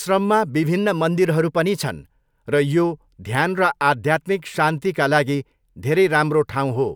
आश्रममा विभिन्न मन्दिरहरू पनि छन् र यो ध्यान र आध्यात्मिक शान्तिका लागि धेरै राम्रो ठाउँ हो।